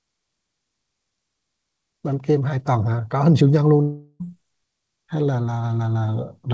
bánh kem hai tầng hả có hình siêu nhân luôn không hay là là là là,